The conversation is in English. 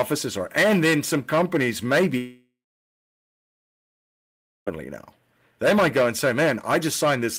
offices are. And then some companies maybe differently now. They might go and say, "Man, I just signed this